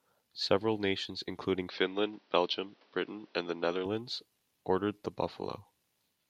Several nations, including Finland, Belgium, Britain and the Netherlands, ordered the Buffalo.